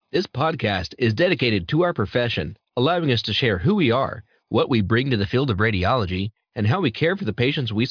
This podcast is dedicated to our profession, allowing us to share who we are, what we bring to the field of radiology, and how we care for the patients we